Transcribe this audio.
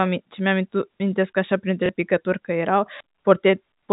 ami- ce mi-am amintesc așa printre picături că erau portet-